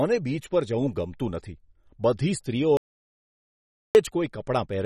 મને બીચ પર જવું ગમતું નથી. બધી સ્ત્રીઓ જ કોઈ કપડાં પહેરે